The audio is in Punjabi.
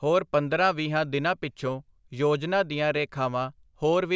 ਹੋਰ ਪੰਦਰਾਂ-ਵੀਹਾਂ ਦਿਨਾਂ ਪਿਛੋਂ ਯੋਜਨਾ ਦੀਆਂ ਰੇਖਾਵਾਂ ਹੋਰ ਵੀ